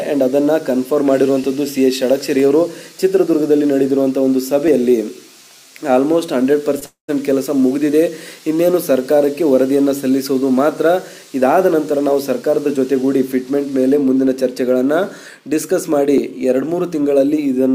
and ಅದನ್ನು confirm ಮಾಡಿರುವಂಥದ್ದು C S ಷಡಕ್ಷರಿಯವರು ಚಿತ್ರದುರ್ಗದಲ್ಲಿ ನಡೆದಿರುವಂಥ ಒಂದು ಸಭೆಯಲ್ಲಿ ಆಲ್ಮೋಸ್ಟ್ ಹಂಡ್ರೆಡ್ ಪರ್ಸೆಂಟ್ ಕೆಲಸ ಮುಗಿದಿದೆ ಇನ್ನೇನು ಸರ್ಕಾರಕ್ಕೆ ವರದಿಯನ್ನು ಸಲ್ಲಿಸೋದು ಮಾತ್ರ ಇದಾದ ನಂತರ ನಾವು ಸರ್ಕಾರದ ಜೊತೆಗೂಡಿ ಫಿಟ್ಮೆಂಟ್ ಮೇಲೆ ಮುಂದಿನ ಚರ್ಚೆಗಳನ್ನು ಡಿಸ್ಕಸ್ ಮಾಡಿ ಎರಡು ಮೂರು ತಿಂಗಳಲ್ಲಿ ಇದನ್ನು